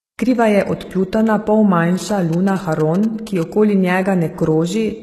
Kriva je od Plutona pol manjša luna Haron, ki okoli njega ne kroži,